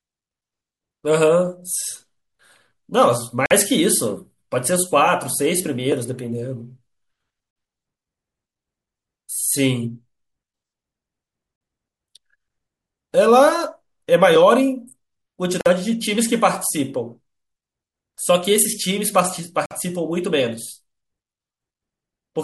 Aham. Não, mais que isso. Pode ser os quatro, seis primeiros, dependendo. Sim. Ela é maior em quantidade de times que participam. Só que esses times parti- participam muito menos. Porque